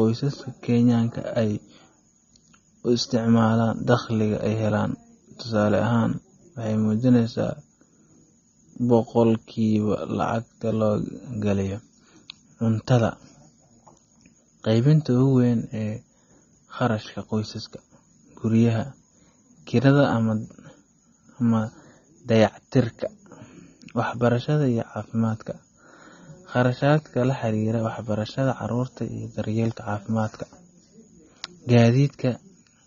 qoysaska Kenyaanka ah ay u qaybiyaan dakhliga ay helaan. Tusaale ahaan, waxay muujin karaan boqolkiiba lacagta la geliyo: Cuntada: Qaybta ugu weyn ee kharashka qoysaska. Guryaha: Kirada ama dayactirka guryaha. Waxbarashada iyo Caafimaadka: Kharashaadka la xiriira waxbarashada carruurta iyo daryeelka caafimaadka. Gaadiidka: